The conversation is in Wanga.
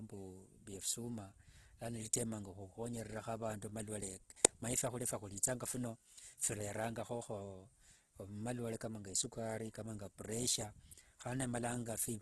mbu befusuma, lano litemangakho khukhonyerera vandu malwale. Omanye fwahulia fwakhulithanga phino phirerangakhokho malwale kama nge isukari, kama nge pressure, hane malanga